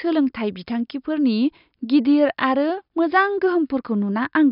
सोलोंथाइ बिथांखिफोरनि गिदिर आरो मोजां गोहोमफोरखौ नुना आं